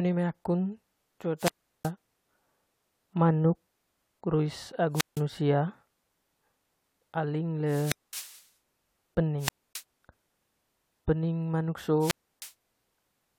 one mai akun co manuk ruis agu manusia aling pening pening mnauk so